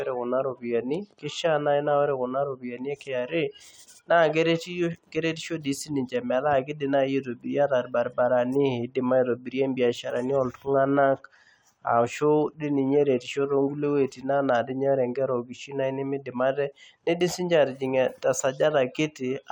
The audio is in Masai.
kuna ropiyiani naa keretisho dii siininche metaa keidim naaji aitobirie enaa irbaribarani neidim aitobirie imbiasharani ooltung'anak ashuuu ninye eretiasho toonkulie wuejitin enaa teniaata inkera okishin nemeidim ate neidim sii ninye atijing tesajata kiti